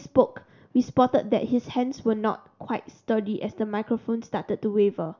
spoke we spotted that his hands were not quite sturdy as the microphone started to waver